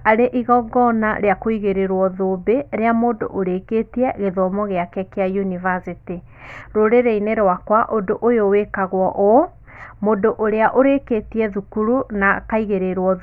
arĩ igongona rĩa kũigĩrĩrwo thũmbĩ, rĩa mũndũ ũrĩkĩtie gĩthomo gĩake kĩa university. Rũrĩrĩ-inĩ rwakwa, ũndũ ũyũ wĩkagwo ũũ, mũndũ ũrĩa ũrĩkĩtie thukuru, na akaigĩrĩrwo